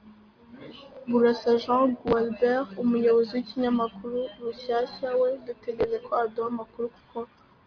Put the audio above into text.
Burasa Jean Gualbert, Umuyobozi w’Ikinyamakuru Rushyashya, we dutegereje ko aduha amakuru kuko